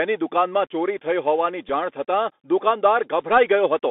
તેની દુકાનમાં ચોરી થઈ હોવાની જાણ થતાં દુકાનદાર ગભરાઈ ગયો હતો.